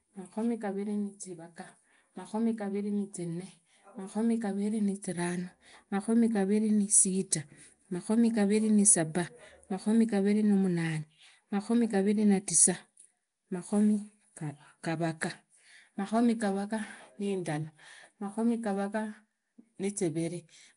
makhomi gaviri na nizivaga, makhomi gaviri na nizinne, makhomi gaviri na niziranu, makhomi gaviri na sita, makhomi gaviri na saba, makhomi gaviri na munane, makhomi gaviri na tisa, makhomi gavaga, makhomi gavaga na indala, makhomi gavaga na ziviri,